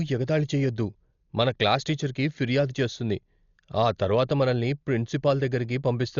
ఎగతాళి చేయొద్దు. మన క్లాస్ టీచర్కి ఫిర్యాదు చేస్తుంది, ఆ తర్వాత మనల్ని ప్రిన్సిపాల్ దగ్గరికి పంపిస్తారు.